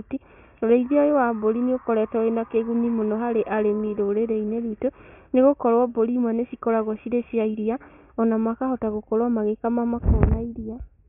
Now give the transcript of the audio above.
ũrĩithia ũyũ wa mbũri nĩũkoretwo wĩ na kĩguni mũno harĩ arĩmi rũrĩrĩ-inĩ rwitũ nĩgũkorwo mbũri imwe nĩcikoragwo cirĩ cia iria o na makahota gũkorwo magĩkama makona irio.